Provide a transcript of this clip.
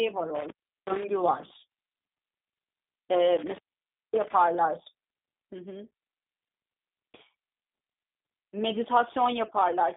var döngü var. Ee, yaparlar. Hı hı. Meditasyon yaparlar,